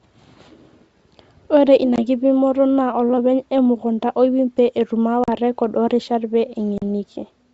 Ore ina kipimoto naa olopeny emukunta oipim pee etum aawa rrekod oo rishat pee eng'eniki.